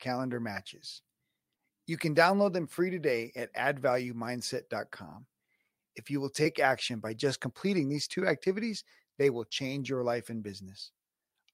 calendar matches. You can download them free today at addvaluemindset.com. If you will take action by just completing these two activities, they will change your life and business.